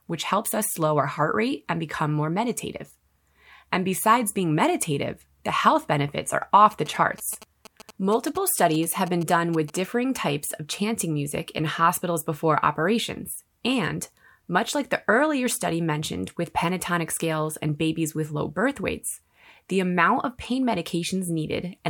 which helps us slow our heart rate and become more meditative. And besides being meditative, the health benefits are off the charts. Multiple studies have been done with differing types of chanting music in hospitals before operations, and much like the earlier study mentioned with pentatonic scales and babies with low birth weights, the amount of pain medications needed